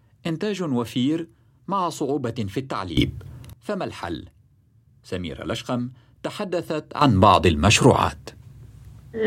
إنتاج وفير مع صعوبة في التعليب فما الحل؟ سميرة لشقم تحدثت عن بعض المشروعات